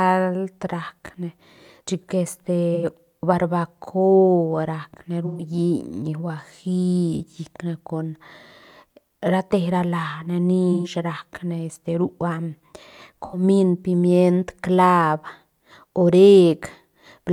cald racne chic este barbaco racne ru lliñ huaji llicne con rate ra lane nish racne este ru comín, pimient, claab, oreg,